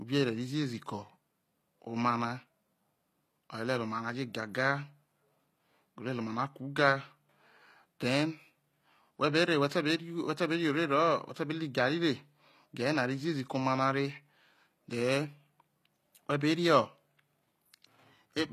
ubiere rro ziezi ke oma na o re lelei oma na jo gagai ore lelei omana kui ga then whe bere whe̠ te̠ be re oro roho whe te be̠ lo̠ gam re gam na rro ziezi ke̠ oma na re then whe be re